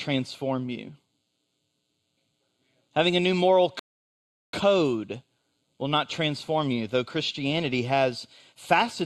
transform you. Having a new moral code will not transform you, though Christianity has facets